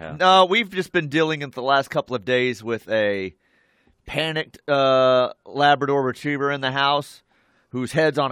house? No, we've just been dealing in the last couple of days with a panicked uh, Labrador Retriever in the house whose head's on